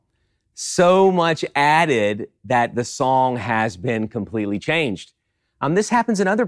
So much added that the song has been completely changed. Um, this happens in other